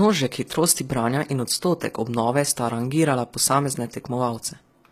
Zmnožek hitrosti branja in odstotek obnove sta rangirala posamezne tekmovalce.